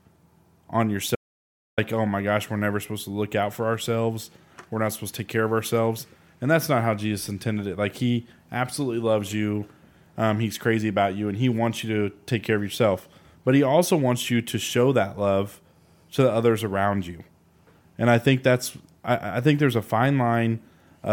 on yourself. Like, oh my gosh, we're never supposed to look out for ourselves. We're not supposed to take care of ourselves, and that's not how Jesus intended it. Like He absolutely loves you. Um, he's crazy about you, and He wants you to take care of yourself. But He also wants you to show that love to the others around you. And I think that's I, I think there's a fine line